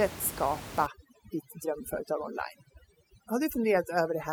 skapa ditt drömföretag online. Har du funderat över det här